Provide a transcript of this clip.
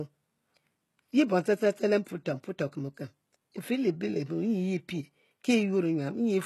ye bom ste ste ste mpuoto mputuo okem okem mfe libe le mom nyi ye pie ki e'yur nyuam nyi e